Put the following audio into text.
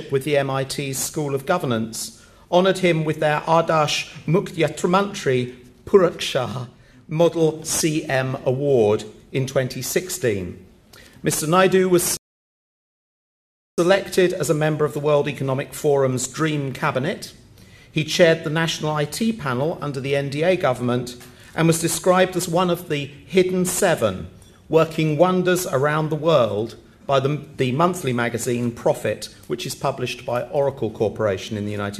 with the MIT's School of Governance, honoured him with their Ardash Muktya Mantri Purakshah Model CM Award in 2016. Mr. Naidu was selected as a member of the World Economic Forum's Dream Cabinet. He chaired the National IT panel under the NDA government and was described as one of the hidden seven working wonders around the world by the, the monthly magazine Profit, which is published by Oracle Corporation in the United